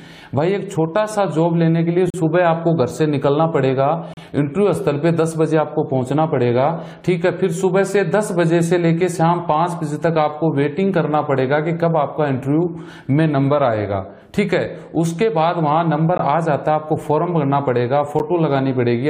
भाई एक छोटा सा जॉब लेने के लिए सुबह आपको घर से निकलना पड़ेगा इंटरव्यू स्थल पे 10 बजे आपको पहुंचना पड़ेगा ठीक है फिर सुबह से 10 बजे से लेके शाम 5 बजे तक आपको वेटिंग करना पड़ेगा कि कब आपका इंटरव्यू में नंबर आएगा ठीक है उसके बाद वहाँ नंबर आ जाता है आपको फॉर्म भरना पड़ेगा फ़ोटो लगानी पड़ेगी